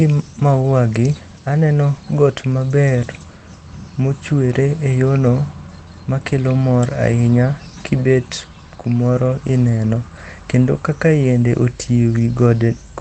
gi maua gi, aneno got maber mochwere e yono makelo mor ahinya kibet kumoro ineno kendo kaka yiende oti e wi